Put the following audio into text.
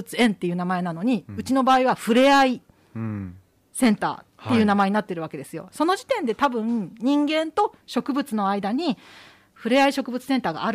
物園っていう名前なのに、うん、うちの場合はふれあい、うんセンターっていう名前になってるわけですよ。はい、その時点で多分人間と植物の間にふれあい植物センターがあ